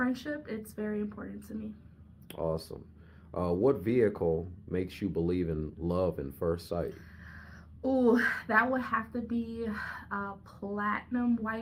friendship. It's very important to me. Awesome. Uh, what vehicle makes you believe in love in first sight? Ooh, that would have to be a platinum white